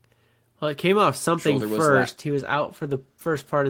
Well, it came off something shoulder first. Was he was out for the first part of